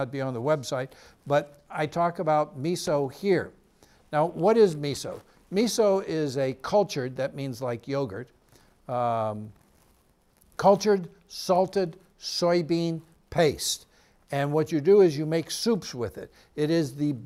not be on the website, but I talk about miso here. Now, what is miso? Miso is a cultured, that means like yogurt, um, cultured salted soybean paste. And what you do is you make soups with it. It is the